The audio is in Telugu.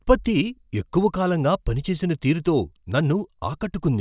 ఉత్పత్తి ఎక్కువకాలంగా పని చేసిన తీరుతో నన్ను ఆకట్టుకుంది.